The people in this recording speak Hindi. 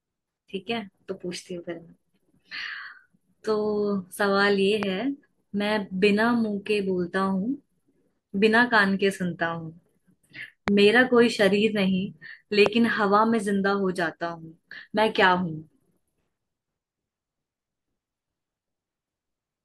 ठीक है तो पूछती हूँ फिर तो सवाल ये है मैं बिना मुंह के बोलता हूँ बिना कान के सुनता हूँ मेरा कोई शरीर नहीं लेकिन हवा में जिंदा हो जाता हूँ मैं क्या हूँ